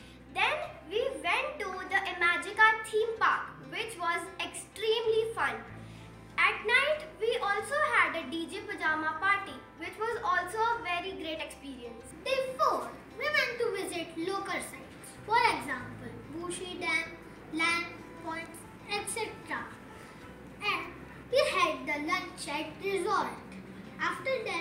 Then we went to the Imagica theme park which was extremely fun. At night we also had a DJ pajama party which was also a very great experience. Day 4 we went to visit Loker sites. For example, Bhushi Dam, land Points, etc. And we had the lunch at resort. After that,